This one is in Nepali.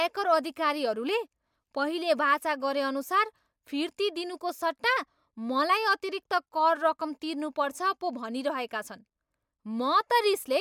आयकर अधिकारीहरूले पहिले बाचा गरेअनुसार फिर्ती दिनुको सट्टा मलाई अतिरिक्त कर रकम तिर्नुपर्छ पो भनिरहेका छन्। म त रिसले